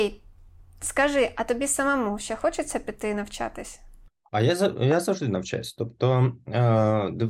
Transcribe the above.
скажи, а тобі самому ще хочеться піти навчатись? А я я завжди навчаюсь. Тобто, е,